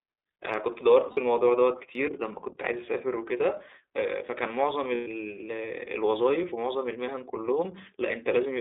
آه، كنت دورت الموضوع دوت كتير لما كنت عايز أسافر وكده آه، فكان معظم ال- الوظائف ومعظم المهن كلهم لا أنت لازم